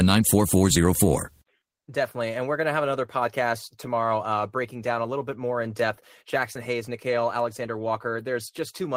94404. Definitely. And we're going to have another podcast tomorrow, uh, breaking down a little bit more in depth Jaxon Hayes, Nickeil, Alexander Walker. There's just too much